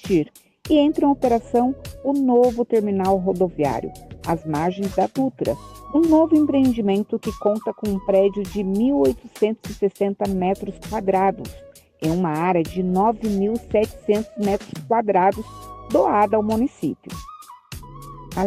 existir e entra em operação o novo terminal rodoviário, às margens da Dutra, um novo empreendimento que conta com um prédio de 1.860 metros quadrados, em uma área de 9.700 metros quadrados doada ao município.